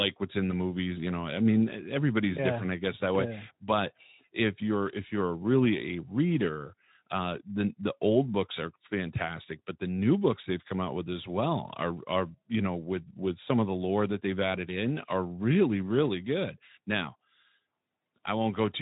like what's in the movies. You know, I mean, everybody's yeah. different, I guess that way. Yeah. But if you're if you're really a reader, uh, the the old books are fantastic, but the new books they've come out with as well are are you know with with some of the lore that they've added in are really really good. Now I won't go too